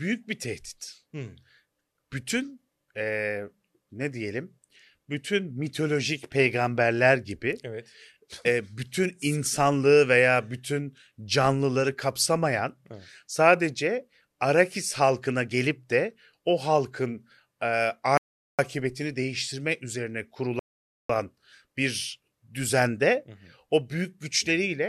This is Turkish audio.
Büyük bir tehdit. Hmm. Bütün e, ne diyelim bütün mitolojik peygamberler gibi evet e, bütün insanlığı veya bütün canlıları kapsamayan evet. sadece Arakis halkına gelip de o halkın e, akıbetini değiştirme üzerine kurulan bir düzende hı hı. o büyük güçleriyle